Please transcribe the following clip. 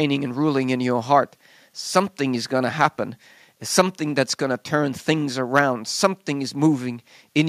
reigning and ruling in your heart, something is going to happen. Something that's going to turn things around. Something is moving in